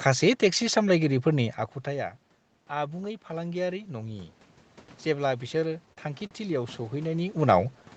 माखासे टेक्सि सालायगिरिफोरनि आखुथाया आबुङै फालांगियारि नङि, जेब्ला बिसोर थांखिथिलियाव सौहैनायनि उनाव